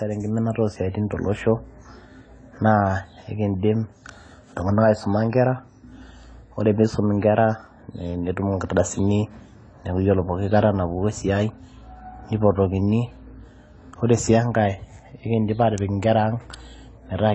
enkiminata osiatin tolosho naa enkidim iltunganak aisuma nkera . ore pisum inkera , netum inkardasin neaku ore pooki kata napuku esiai nipotokini. ore si enkae , enkidim atipiki inkera ang metaa